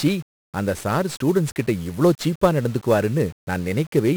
ச்சீ, அந்த sir students கிட்ட இவ்ளோ சீப்பா நடந்துக்குவாருன்னு நான் நினைக்கவே